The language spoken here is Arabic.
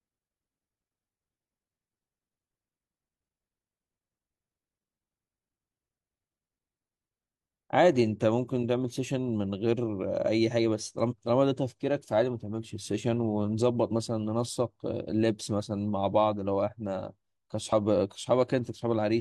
عادي انت ممكن تعمل سيشن من غير آه، اي حاجه بس طالما طالما ده تفكيرك فعادي ما تعملش السيشن ونظبط مثلا ننسق آه، اللبس مثلا مع بعض لو احنا كصحاب كصحابك انت كصحاب العريس